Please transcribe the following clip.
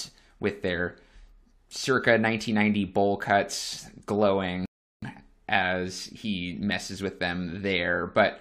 with their circa 1990 bowl cuts glowing as he messes with them there. But